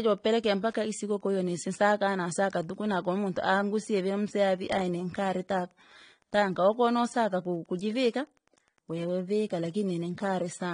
jopelekea mpaka isiko kwa hiyo nisinsaka nasaka tuku nakomuntu angusiye vii namuseya vii ayi ninkari taka, tanka wekoni wosaka ku- kujivika, wewe vika lakini ni nkari sana